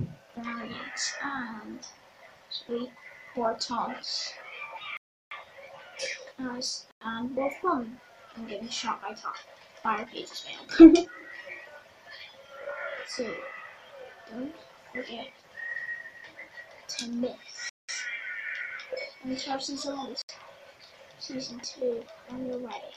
variants, and sweet more Tom's. Nice, and both one. I'm getting shot by Tom. Fire pages failed. so, don't forget to miss. And it's from season one, season two, on the way.